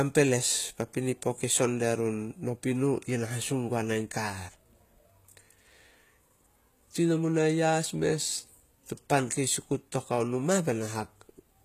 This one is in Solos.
Pan pinipo ke-ke son dia run Nopinu, ye na hasung guana i kar. Tsin omu nah yas mes, tin pan sikut tok ao numa.